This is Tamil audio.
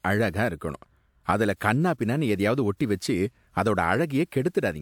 அழகா இருக்கணும். அதுல கன்னா பின்னான்னு எதையாவது ஒட்டி வச்சு அதோட அழகையே கெடுத்துடாதீங்க.